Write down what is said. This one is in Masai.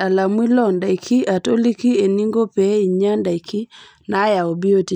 oltaalamui loondaiki atoliki eninko pee inya ndaiki naayau biotisho.